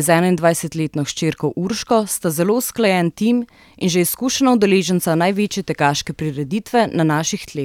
z enaindvajsetletno hčerko Urško sta zelo usklajen tim in že izkušena udeleženca največje tekaške prireditve na naših